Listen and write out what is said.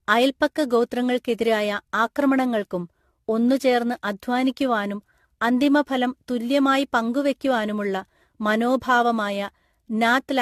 അയൽപക്കഗോത്രങ്ങൾക്കെതിരായ ആക്രമണങ്ങൾക്കും, ഒന്നുചേർന്ന് അധ്വാനിക്കുവാനും അന്തിമഫലം തുല്യമായി പങ്കുവെക്കുവാനുമുള്ള മനോഭാവമായ നാത്ലാങ്